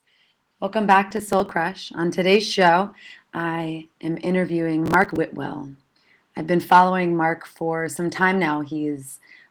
Welcome back to Soul Crush. On today's show, I am interviewing Mark Whitwell. I've been following Mark for some time now. He's